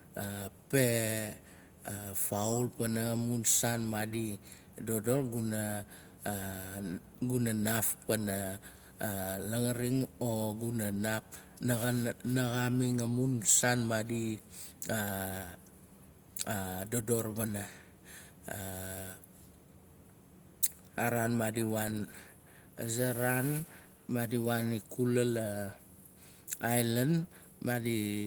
pe faul pana mun saan. maadi dodor wana. Guna naaf langaring o guna naaf naxaming amun saan maadi dodor wana. Araan maadi. waan. aza raan maadi waan ikula la ailan